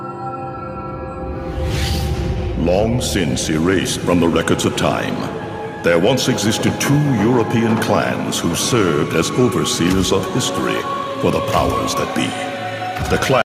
Long since erased from the records of time, there once existed two European clans who served as overseers of history for the powers that be. The clan